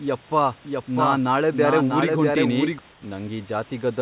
ಯಪ್ಪಾ ನಾ ನಾಳೆ ಬ್ಯಾರೆ ಊರಿಗ್ ಹೊಂಟಿನಿ, ನಂಗ್ ಈ ಜಾತಿ